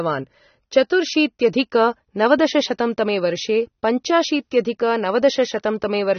चतुर्शीत्यधिक नवदशशतं तमे वर्षे पञ्चाशीत्यधिक नवदशशतं तमे